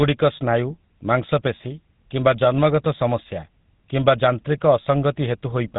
ଏଗୁଡ଼ିକ ସ୍ନାୟୁ, ମାଂସପେଶୀ, କିମ୍ବା ଜନ୍ମଗତ ସମସ୍ୟା, କିମ୍ବା ଯାନ୍ତ୍ରିକ ଅସଙ୍ଗତି ହେତୁ ହୋଇପାରେ